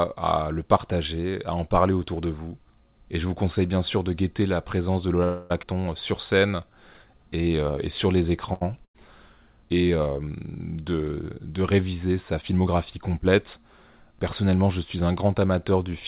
à le partager, à en parler autour de vous. Et je vous conseille bien sûr de guetter la présence de Lola Créton euh, sur scène euh, et, sur les écrans. Et euh, de, réviser sa filmographie complète. Personnellement, je suis un grand amateur du